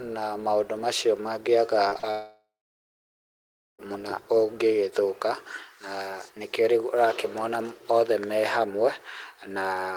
na maũndũ macio mangĩaga mũna ũngĩgĩthũka aah nĩkĩo rĩu ũrakĩmona othe me hamwe na